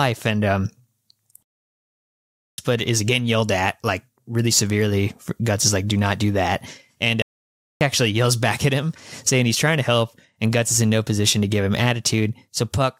life. And um, but is again yelled at, like, really severely. Guts is like, Do not do that. And actually yells back at him, saying he's trying to help. And Guts is in no position to give him attitude. So Puck,